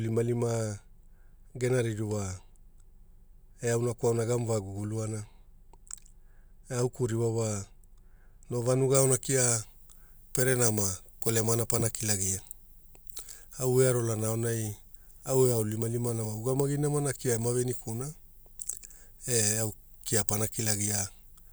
eaulimalima gena ririwa eauna kwauna gema vaaguguluana. Augeku ririwa no vanuga auna kea pere nama kolemana pana kilagia. Au earoola aonai eaulimalima ugamagi namana kea ema veaikuna eaukea pana kilagia